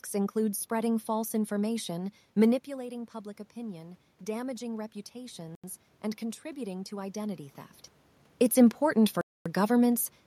include spreading false information, manipulating public opinion, damaging reputations, and contributing to identity theft. It's important for governments,